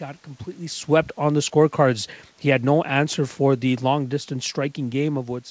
got completely swept on the scorecards. He had no answer for the long distance striking game of Woodson,